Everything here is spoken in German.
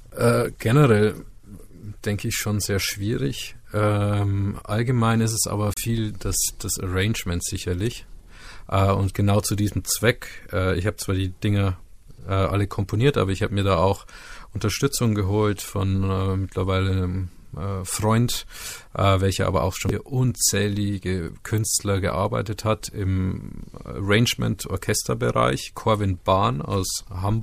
Äh, generell denke ich schon sehr schwierig. Ähm, allgemein ist es aber viel das, das Arrangement sicherlich. Äh, und genau zu diesem Zweck, äh, ich habe zwar die Dinger äh, alle komponiert, aber ich habe mir da auch Unterstützung geholt von äh, mittlerweile einem äh, Freund, äh, welcher aber auch schon für unzählige Künstler gearbeitet hat im Arrangement-Orchesterbereich. Corwin Bahn aus Hamburg